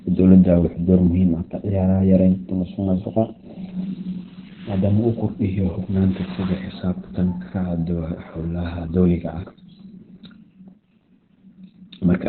ee dowladda wuxuu door muhiim ah ka ciyaaraa yareynta musuqmaasuqa, maadaama uu kordhiyo hufnaanta iyo isla xisaabtanka howlaha dowliga ah. Marka